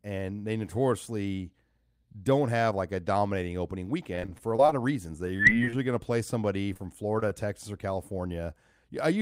and they notoriously don't have like a dominating opening weekend for a lot of reasons. They're usually going to play somebody from Florida, Texas, or California. Usually